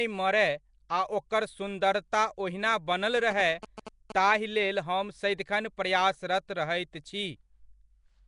मरय आ ओकर सुन्दरता ओहिना बनल रहय ताहि लेल हम सदिखन प्रयासरत रहैत छी।